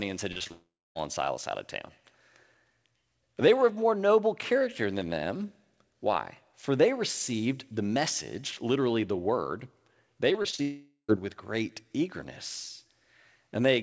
had just Paul and Silas out of town. They were of more noble character than them. Why? For they received the message, literally the word, they received word with great eagerness. And they